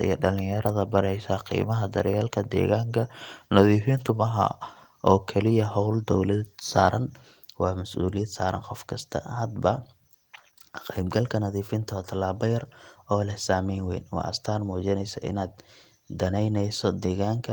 iyo dhalinyarada baraysaa qiimaha daryeelka deegaanka. Nadiifintu ma aha oo keliya hawl dowladda saaran, waa masuuliyad saaran qof kasta. Haddaba, ka qaybgalka nadiifinta waa tallaabo yar oo leh saameyn weyn. Waa astaan muujinaysa inaad danaynayso deegaankaaga